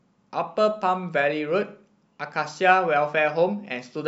Upper Palm Valley Road Acacia Welfare Home and Student